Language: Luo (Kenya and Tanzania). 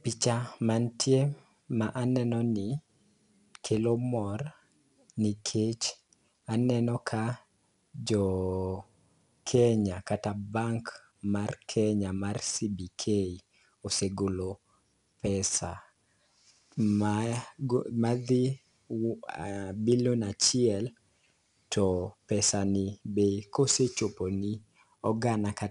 picha mantie ma aneno ni kelo mor nikech aneno ka joo kenya kata bank mar kenya mar CBK osegolo pesa ma madhi bilion achiel. To pesa ni be kosechopo ni oganda kata